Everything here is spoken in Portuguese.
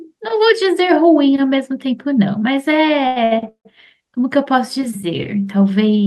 não vou dizer ruim ao mesmo tempo, não, mas é, como que eu posso dizer? Talvez